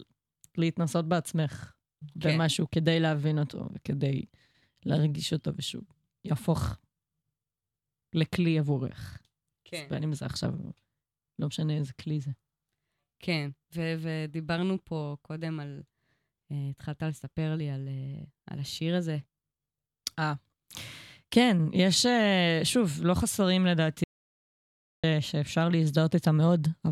להתנסות בעצמך כן. במשהו כדי להבין אותו וכדי להרגיש אותו ושהוא יהפוך לכלי עבורך. כן. בין אם זה עכשיו, לא משנה איזה כלי זה. כן, ו- ודיברנו פה קודם על... אה, התחלת לספר לי על, אה, על השיר הזה. אה. כן, יש, אה, שוב, לא חסרים לדעתי שאפשר להזדהות איתם מאוד,